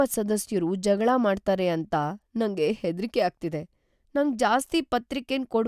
ಸದಸ್ಯರು ಜಗಳ ಮಾಡ್ತಾರೆ ಅಂತ ನಂಗೆ ಹೆದ್ರಿಕೆ ಅಗ್ತಿದೆ. ನಂಗ್ ಜಾಸ್ತಿ ಪತ್ರಿಕೆನ್